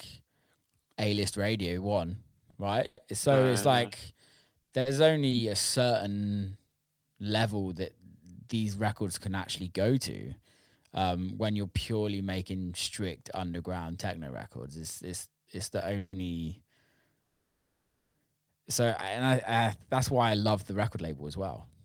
a list radio one right? So it's like there's only a certain level that these records can actually go to um, when you're purely making strict underground techno records. It's it's it's the only so and I, I that's why I love the record label as well